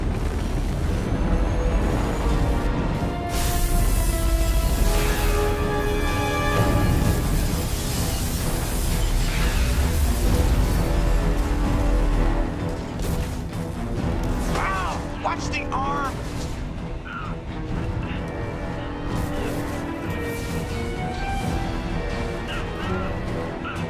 Мама!